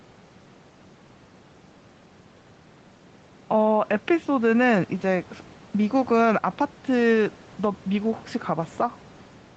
어, 에피소드는 이제, 미국은 아파트, 너 미국 혹시 가봤어?